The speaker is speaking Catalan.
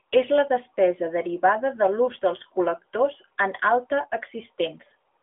És la despesa derivada de l'ús dels col·lectors en alta existents.